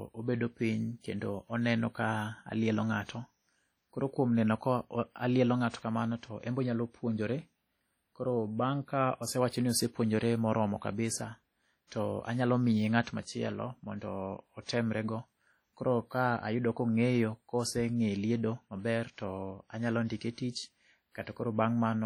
obedo piny kendo oneno ka alielo ng'ato. Koro kuom neno ka lielo ng'ato kamano en bonyalo puonjore. Koro bang' ka osewacho ni osepuonjore moromo kabisa anyalo miye ng'at machielo mondo otemre go. Koro ka ayudo kong'eyo koseng'e liedo maber to anyalo ndike etich kato bang' mano